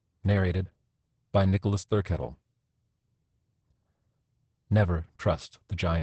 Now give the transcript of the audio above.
narrated by Nicholas Thurkettle. Never trust the giant